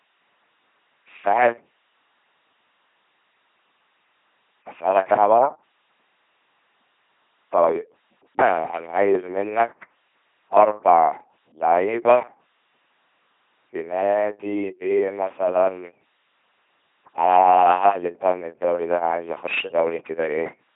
ساعات أسألك أنا بقى طيب آه، أنا عايز منك أربع لعيبة في نادي إيه مثلا أنا هقلب بقى من الدوري ده أنا عايز أخش دوري كده إيه